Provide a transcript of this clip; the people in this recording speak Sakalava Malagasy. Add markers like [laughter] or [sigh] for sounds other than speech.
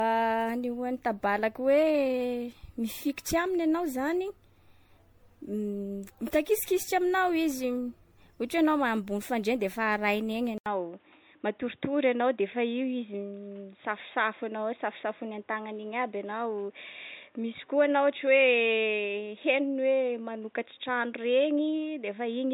anehoan’ny tabalaky hoe mifikitry aminy ianao zany, [hesitation] mitakisikitry aminao izy ohatra ianao ma- ambony fandrià de fa arahiny egny ianao. Matoritory ianao de fa io izy [hesitation] misafosafo anao eo, safosafony an-tagnany igny aby enao. Misy koa anao ohatry hoe henony hoe manokatry trano regny de fa iny